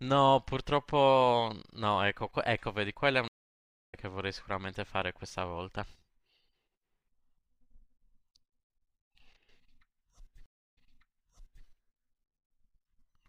No, purtroppo no, ecco, que- ecco, vedi, quella è una che vorrei sicuramente fare questa volta.